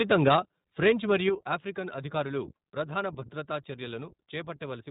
ఫలితంగా, ఫ్రెంచ్ మరియు ఆఫ్రికన్ అధికారులు ప్రధాన భద్రతా చర్యలను చేపట్టవలసి